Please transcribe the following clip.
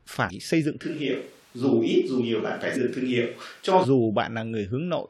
phải xây dựng thương hiệu dù ít dù nhiều bạn phải dựng thương hiệu cho dù bạn là người hướng nội